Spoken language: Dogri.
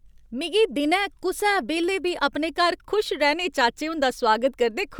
मिगी दिनै, कुसै बेल्लै बी अपने घर खुशरैह्ने चाचे हुंदा सुआगत करदे